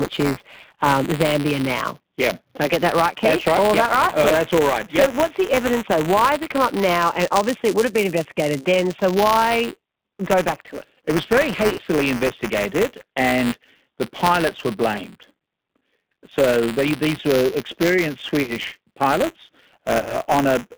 which is um, Zambia now. Yeah. Did I get that right, Keith? That's right. All yep. that right? Oh, good. that's all right. Yep. So, what's the evidence, though? Why has it come up now? And obviously, it would have been investigated then. So, why go back to it? It was very hastily investigated, and the pilots were blamed. So, they, these were experienced Swedish pilots uh, on a,